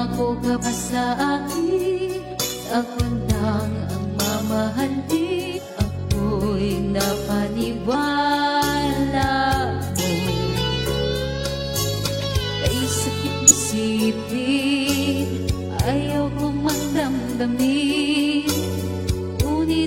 ka sa akin Ako lang ang mamahalin ako'y napaniwala bitbit Ayaw ko magdamdamin Ngunit